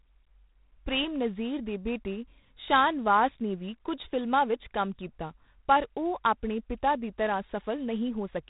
ਪ੍ਰੇਮ ਨਜ਼ੀਰ ਦੇ ਬੇਟੇ ਸ਼ਾਨਵਾਸ ਨੇ ਵੀ ਕੁੱਝ ਫ਼ਿਲਮਾਂ ਵਿੱਚ ਕੰਮ ਕੀਤਾ, ਪਰ ਉਹ ਆਪਣੇ ਪਿਤਾ ਦੀ ਤਰ੍ਹਾਂ ਸਫ਼ਲ ਨਹੀਂ ਹੋ